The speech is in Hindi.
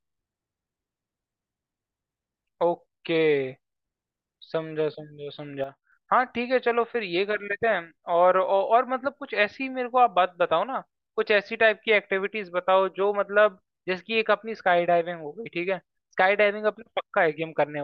ओके समझा समझा समझा हाँ ठीक है चलो फिर ये कर लेते हैं और औ- और मतलब कुछ ऐसी मेरे को आप बात बताओ ना कुछ ऐसी टाइप की एक्टिविटीज बताओ जो मतलब जैसे कि एक अपनी स्काई डाइविंग हो गई ठीक है स्काई डाइविंग अपना पक्का है कि हम करने